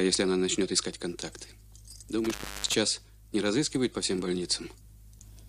если она начнет искать контакты. Думаешь, сейчас не разыскивают по всем больницам?